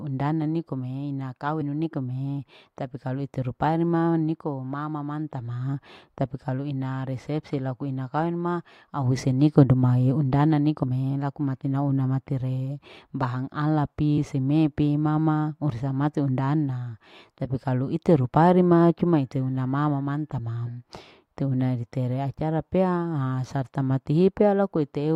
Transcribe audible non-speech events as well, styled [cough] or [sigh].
undana niko me una kawen nuniko me tapi kalu ite rupane ma niko mama manta ma tapi kalu ina resepsi laku ina kawen ma ahuse nike mae undana. nikome [unintelligible] bahang ala pi seme pi mama ursa matte undana tapi kalu ite rupari ma cuma ite una mama manta ma te una riterea acara pea [unintelligible] laku ite